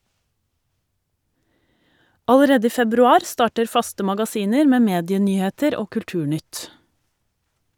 Allerede i februar starter faste magasiner med medienyheter og kulturnytt.